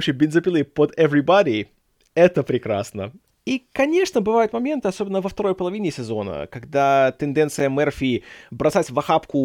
бензопилы под Everybody, это прекрасно. И, конечно, бывают моменты, особенно во второй половине сезона, когда тенденция Мерфи бросать в охапку